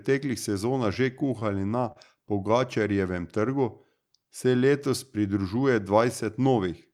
preteklih sezonah že kuhali na Pogačarjevem trgu, se letos pridružuje dvajset novih.